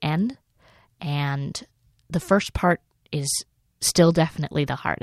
end. And the first part is still definitely the